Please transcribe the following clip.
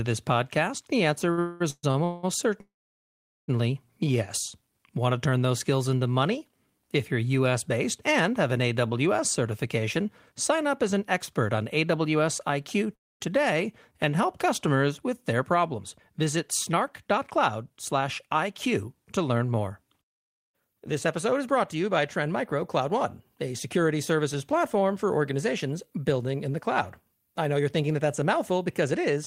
this podcast, the answer is almost certainly yes. Want to turn those skills into money? If you're US based and have an AWS certification, sign up as an expert on AWS IQ today and help customers with their problems. Visit snark.cloud/iq to learn more. This episode is brought to you by Trend Micro Cloud One, a security services platform for organizations building in the cloud. I know you're thinking that that's a mouthful because it is,